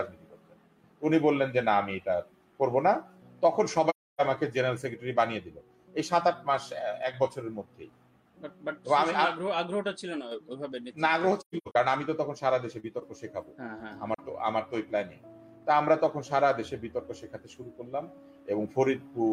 রাজনীতি করতেন উনি বললেন যে না আমি এটা করব না তখন সবাই আমাকে জেনারেল সেক্রেটারি বানিয়ে দিল এই সাত আট মাস এক বছরের মধ্যেই আগ্রহ ছিল কারণ আমি তো তখন সারা দেশে বিতর্ক শেখাবো হ্যাঁ, হ্যাঁ। আমার তো আমার তো ওই প্ল্যানিং তা আমরা তখন সারা দেশে বিতর্ক শেখাতে শুরু করলাম এবং ফরিদপুর